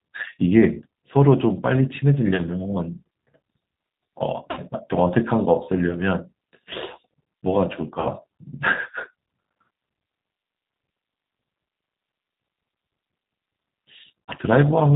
이게 서로 좀 빨리 친해지려면 어, 좀 어색한 거 없애려면 뭐가 좋을까? 아, 드라이브